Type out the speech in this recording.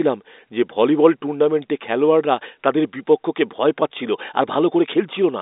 যে ভলিবল টুর্নামেন্টে খেলোয়াড়রা তাদের বিপক্ষকে ভয় পাচ্ছিল আর ভাল করে খেলছিল না।